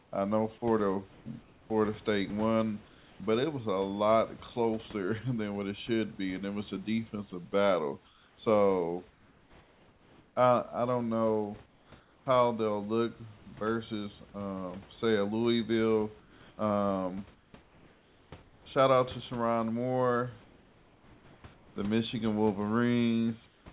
I know Florida Florida State won, but it was a lot closer than what it should be, and it was a defensive battle. So I I don't know how they'll look versus um, say a Louisville. Um, shout out to Sherrone Moore the Michigan Wolverines.